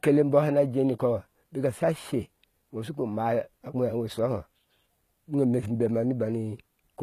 akele e bɔɔ sha na jea ni kɔɔ bika sha she iŋo shu gu maa a ŋwe iŋo shohɔɔ biɛ me shin bema nu banu ko